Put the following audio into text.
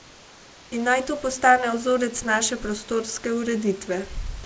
In naj to postane vzorec naše prostorske ureditve.